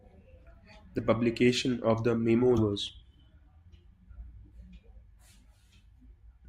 The publication of the memos observers.